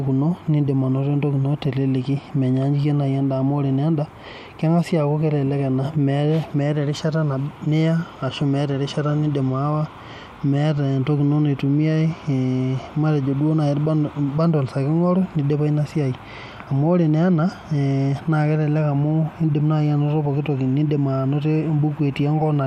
ino nitum entoki ino teleleki ,menyaanyuki enda amu ore naa enda kengas sii aku meeta erishata nindim aawa meeta endoki ino naitumiyae matejo irbandols naaji ake ingoru neidipayu ina siai amu ore naa ena naa kelelek amu indim naaji anoto pooki toki nindim anoto embuku etii enkop